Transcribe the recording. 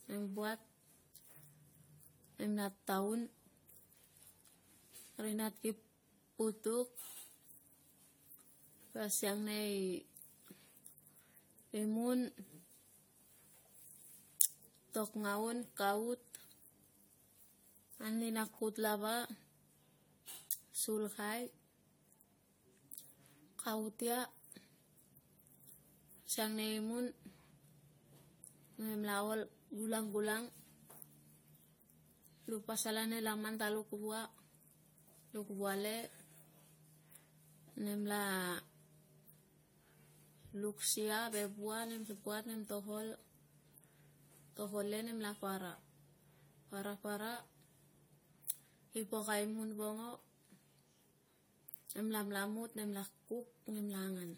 Nem buat nem la taun ri nat ki putuk ki asiang nei imun tok ngaun kaut anina kut lava salkai kaut ia siang nei imun na mem la ol gulang nem pasal ane lamon ta luk vua luk vua lememla luksia ve vuat okol le nem la para parapara ki pok a imun vongo nem lamlamut nem la kuk memla